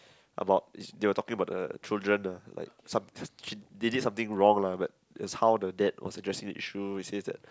about it's they were talking about the children uh like some she she did something wrong lah but it's how the dad was addressing the issue it says that